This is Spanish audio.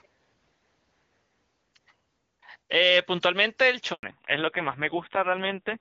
Eh, puntualmente el shonen es lo que más me gusta realmente.